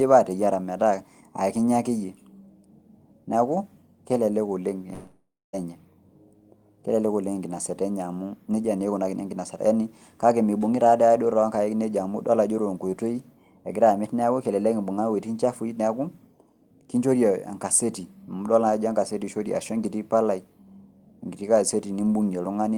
keidipa ateyiara naaekinya akeyie. Niaku kelelek okeng enye amu nejia naa eikunakini enkinasata. Kake imeibungi taadoi ake too nkaik nejia amu idol ajo tenkoitoi egira amir niaku kelelek imbunga iwejitin shafui niaku kichokri enkaseri ashu enkiti palai nimbugie oltungani